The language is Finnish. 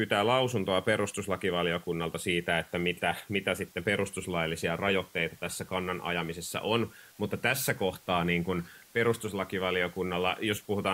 pyytää lausuntoa perustuslakivaliokunnalta siitä, että mitä, mitä sitten perustuslaillisia rajoitteita tässä kannan ajamisessa on, mutta tässä kohtaa niin kuin perustuslakivaliokunnalla, jos puhutaan